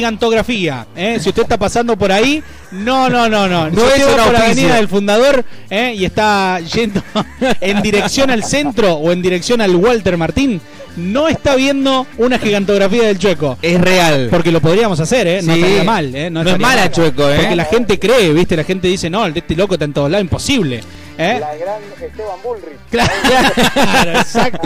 gigantografía. ¿eh? Si usted está pasando por ahí, no, no, no, no. No es por la avenida del fundador ¿eh? y está yendo en dirección al centro o en dirección al Walter Martín. No está viendo una gigantografía del chueco. Es real. Porque lo podríamos hacer, ¿eh? No está mal, No, es mala chueco, Porque la gente cree, ¿viste? La gente dice, no, este loco está en todos lados, imposible. ¿Eh? La gran Esteban Bullrich. Claro,